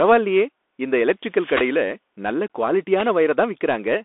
பரவாயில்லயே! இந்த எலக்டிரிக்கல் கடையில நல்ல குவாலிடியான வயர தான் விக்கறாங்க